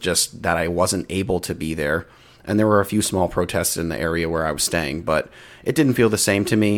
just that I wasn't able to be there and there were a few small protests in the area where I was staying, but it didn't feel the same to me.